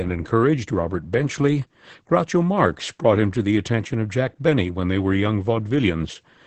and encouraged Robert Benchley. Groucho Marx brought him to the attention of Jack Benny when they were young vaudevillians,